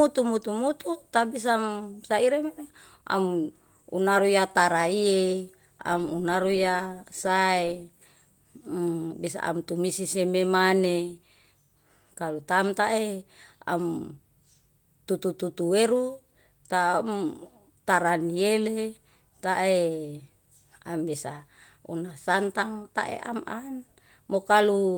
mutumu tumutu tabisam saire me am unare yatalie am urari ya sae. Bisa amtumisi sememane kalu tamtae am tututuweru taem taranyele tae am bisa unasantang tae am an. Mukalu.